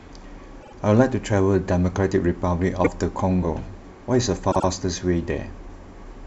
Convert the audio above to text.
I would like to travel Democratic Republic of the Congo what is the fastest way there